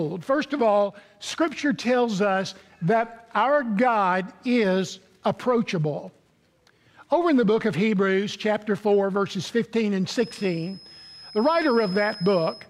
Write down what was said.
First of all, Scripture tells us that our God is approachable. Over in the book of Hebrews, chapter 4, verses 15 and 16, the writer of that book